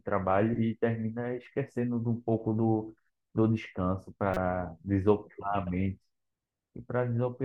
trabalho e termina esquecendo de um pouco do, do descanso para desopilar a mente. E para desopilar,